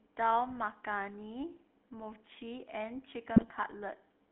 Dal Makhani Mochi and Chicken Cutlet